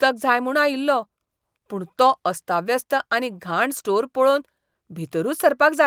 जाय म्हूण आयिल्लों. पूण तो अस्ताव्यस्त आनी घाण स्टोर पळोवन भीतरूच सरपाक